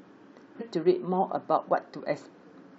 to read more about what to expect